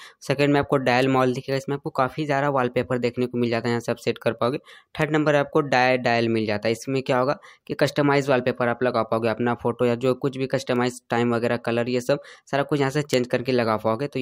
second में आपको dial mall दिखेगा इसमें आपको काफ़ी ज़्यादा वाल देखने को मिल जाता है यहाँ से आप सेट कर पाओगे थर्ड नंबर आपको डायल डायल मिल जाता है इसमें क्या होगा कि कस्टमाइज वाल आप लगा पाओगे अपना फोटो या जो कुछ भी कस्टमाइज टाइम वगैरह कलर ये सब सारा कुछ यहाँ से चेंज करके लगा पाओगे तो